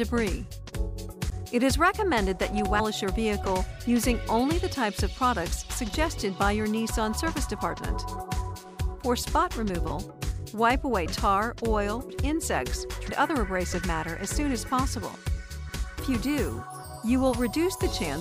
debris. It is recommended that you wax polish your vehicle using only the types of products suggested by your Nissan Service Department. For spot removal, wipe away tar, oil, dirt, insects, tree other abrasive matter as soon as possible. If you do, you will reduce the chance